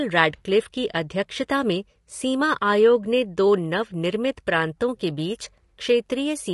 Radcliffe की अध्यक्षता में सीमा आयोग ने दो नव निर्मित प्रांतों के बीच क्षेत्रीय